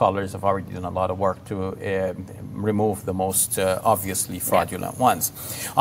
scholars have already done a lot of work to uh, remove the most uh, obviously fraudulent yeah. ones.